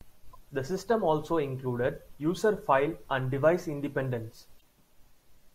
The system also included User file and Device independence.